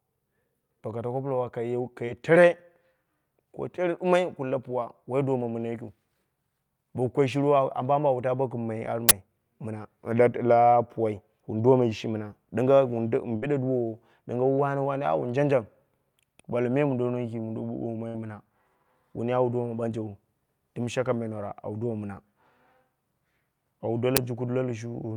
boko tako lapuwa kai ye tere tere ɗumoi kun lapuwa woi doma mina yikiu bowu koi shurwo ambo ambo awu ta bo kɨmmai ammai mɨna dɨ la dɨla puwai doma gɨn shi mɨnai ɗɨnga wun biɗe dawowu ɗɨnga mɨ wane wane wun jangjang wun ɓalmai me mu domunu yiki mɨ domu bo ɓoomai mɨna wuni au doma ɓanjeu dɨm shaka men wara au do mɨna au dole jukut la lushu wun